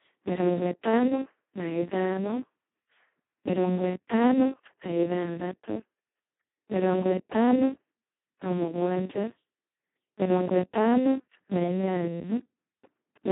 mirongo itano na ithano, mirongo itano na ithanthatu, mirongo itano na mugwanja mirongo, itano na inyanya,